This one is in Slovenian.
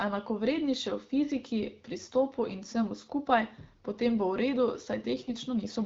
enakovredni še v fiziki, pristopu in vsemu skupaj, potem bo v redu, saj tehnično niso